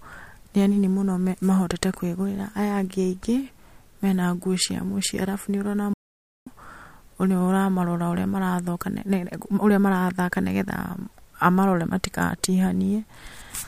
Nĩ anini mahotete kwĩgũrĩra, aya angĩ mena nguo cia mũciĩ, arabu nĩ ũrona ũrĩa ũramarora ũrĩa marathaka, nĩgetha amarore nĩgetha matigatihanie,